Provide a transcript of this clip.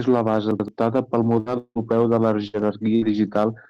És la base adoptada pel model Europeu de la jerarquia digital